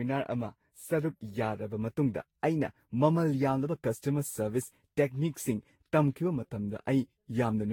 ꯑꯃ ꯁꯔꯨꯛ ꯌꯥꯔꯕ ꯃꯇꯨꯡꯗ, ꯑꯩꯅ ꯃꯃꯜ ꯌꯥꯝꯂꯕ ꯀꯁꯇꯃꯔ ꯁꯔꯚꯤꯁ ꯇꯦꯛꯅꯤꯛꯁꯤꯡ ꯇꯝꯈꯤꯕ ꯃꯇꯝꯗ ꯑꯩ ꯌꯥꯝꯅ